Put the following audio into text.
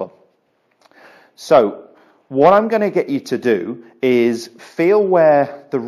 club. So what I'm going to get you to do is feel where the